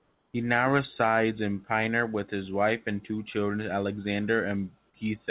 He now resides in Pinner with his wife and two children, Alexander and Bethan.